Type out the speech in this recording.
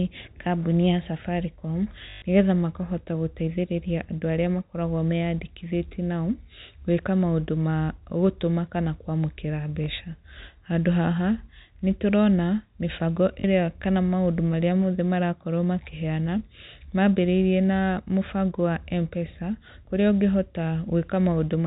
kambuni ya Safaricom, nĩgetha makahota gũteithĩrĩria andũ arĩa makoragwo meyandĩkithĩtie nao, gwĩka maũndũ ma gũtũma kana kwamũkĩra mbeca. Handũ haha, nĩ tũrona mĩbango ĩrĩa kana mũndũ marĩa mothe marakorwo makĩheana, mambĩrĩirie na mũbango wa Mpesa, kũrĩa ũngĩhota gwĩka maũndũ